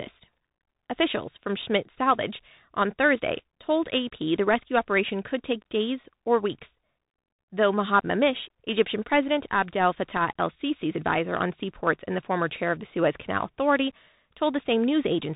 assist. Officials from Smit Salvage on Thursday told AP the rescue operation could take days or weeks, though Mohab Mamish, Egyptian President Abdel Fattah el Sisi's advisor on seaports and the former chair of the Suez Canal Authority, told the same news agency